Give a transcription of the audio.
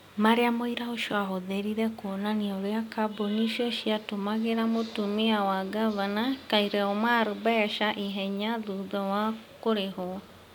marĩa mũira ũcio aahũthĩrire kuonania ũrĩa kambuni icio ciatũmagĩra mũtumia wa ngavana, Khaire Omar, mbeca ihenya thutha wa kũrĩhwo.